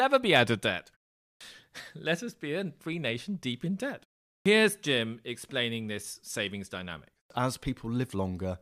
never be out of debt. Let us be a free nation deep in debt. here's Jim explaining this savings dynamic. As people live longer,